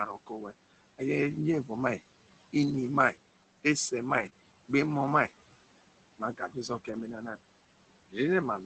rọ ke owhe iru ero mai ini. mai, ese, mai gbe emo mai ma ga vie zo ke eme mana re ma in